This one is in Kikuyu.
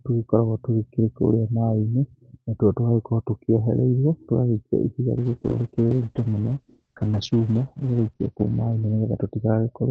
tũgĩkoragwo tũgĩkĩrĩ kũrĩa maaĩ-inĩ natuo tũgagĩkorwo tũkĩohereirwo, tũgagĩikio ihiga rĩrĩa rĩkĩrĩ rĩritũ mũno kana cuma ĩgagĩikio kũu maaĩ-inĩ tutigagĩkorwo